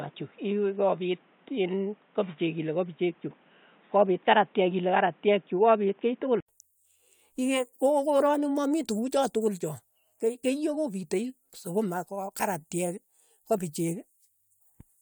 chu iwe kopiit iin kopichek ile kopichek chu, kopiit karatyek ile karatyek chu, kopiit kiy tukul, ikeer kokokoroni mamii tukuu cha tukul cho, keiy keiyo kopitei sukuma, karatyek, kopichek,